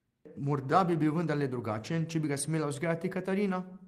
Morda bi bil vendarle drugačen, če bi ga smela vzgajati Katarina?